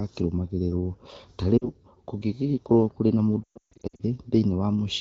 wakĩrũmagĩrĩrwo. Ta rĩu kũgĩgĩkorwo kũrĩ na mũndũ mũtigairĩ thĩiniĩ wa muciĩ,